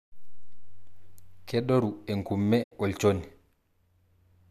kedoru enkume olchoni,